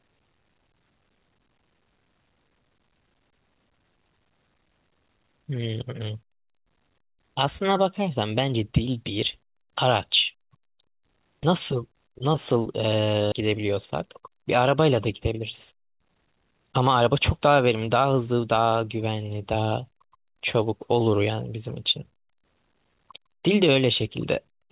Hmm. Aslına bakarsan bence dil bir araç. Nasıl nasıl eee, gidebiliyorsak bir arabayla da gidebiliriz. Ama araba çok daha verimli, daha hızlı, daha güvenli, daha çabuk olur yani bizim için. Dil de öyle şekilde.